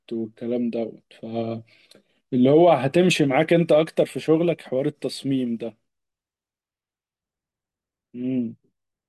والكلام دوت فاللي هو هتمشي معاك انت اكتر في شغلك حوار التصميم ده مم.